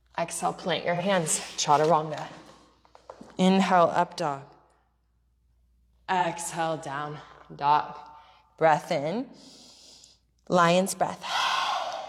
Exhale, plant your hands, chaturanga. Inhale, up dog. Exhale, down dog. Breath in, lion's breath.